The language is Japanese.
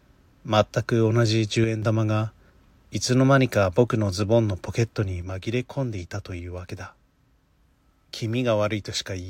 全く同じ10円玉がいつの間にか僕のズボンのポケットに紛れ込んでいたというわけだ気味が悪いとしか言